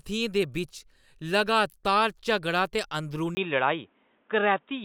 साथियें दे बिच्च लगातार झगड़ा ते अंदरूनी लड़ाई करैह्‌ती